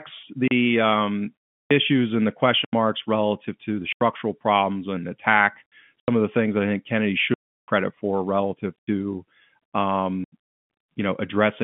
the um, issues and the question marks relative to the structural problems and attack. Some of the things that I think Kennedy should credit for relative to, um, you know, addressing